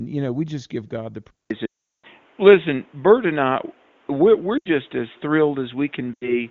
you know, we just give God the praise and Listen, Bert and I, we're, we're just as thrilled as we can be